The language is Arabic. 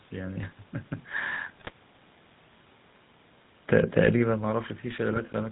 يعني ت- تقريبا ما أعرفش فيه شلالات في أماكن